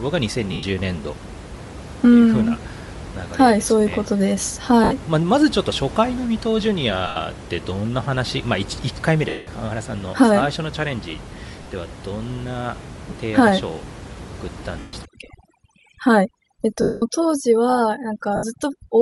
募が2020年度。っいうふうな流れです、ね、はい、そういうことです。はい。まあ、まずちょっと初回のミトジュニアってどんな話、まあ1、1回目でね。アンハラさんの最初のチャレンジではどんな提案書を送ったんしたっけはい。えっと、の当時は、なんかずっとお